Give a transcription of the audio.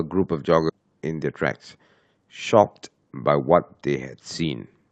a group of joggers in their tracks shocked by what they had seen